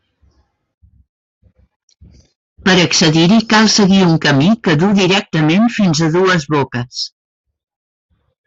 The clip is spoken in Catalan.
Per a accedir-hi cal seguir un camí que duu directament fins a dues boques.